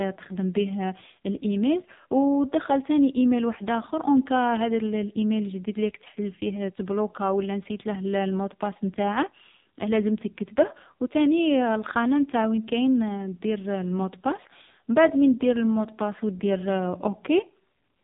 ت-تخدم به الإيميل ودخل تاني إيميل واحد آخر أون كا هذا الإيميل الجديد اللي راك تحل فيه تبلوكا ولا نسيت له المودباس نتاعه لازم تكتبه وتاني الخانة نتاع وين كاين تدير المودباس بعد من تدير المودباس وتدير أوكي